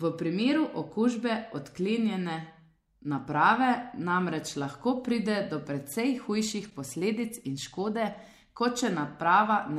V primeru okužbe odklenjene naprave namreč lahko pride do precej hujših posledic in škode, kot če naprava